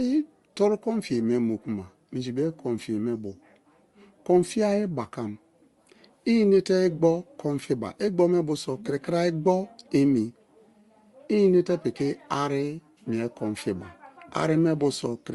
i toru konfiye me mu kuma minji bio konfiye me bo kon fi ayi bakam i inete igbo̱ kon fiba igbome bi̱o so kirikiri a igbo emi i enete piki ari mie kon fiba, ari me bio so